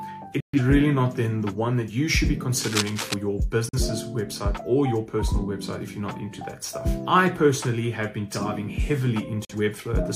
it really not then the one that you should be considering for your business's website or your personal website if you're not into that stuff. I personally have been diving heavily into Webflow at this